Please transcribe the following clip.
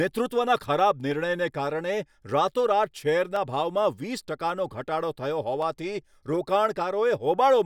નેતૃત્વના ખરાબ નિર્ણયને કારણે રાતોરાત શેરના ભાવમાં વીસ ટકાનો ઘટાડો થયો હોવાથી રોકાણકારોએ હોબાળો